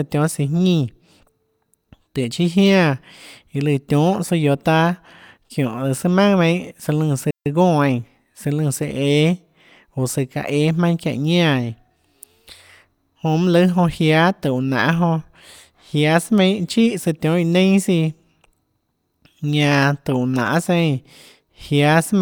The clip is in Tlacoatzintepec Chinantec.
tionhâ siã jñínã tùhå chiâ jiánã iã lùã tionhâ søã guioå taâ çiónhå sùà maønà meinhâ søã lùnã gónã eínã søã lùã søã õâ oå sùhå çaã õâ jmaønâ çiáhå ñánã eínã jonã mønâ lùâ jonã jiáâ tùhå úhå nanê jonã jiáâ sùà meinhâ chíhà søã tionhâ iã neinâ siã ñanâ tùhå úhå nanê søã eínã jiáâ sùà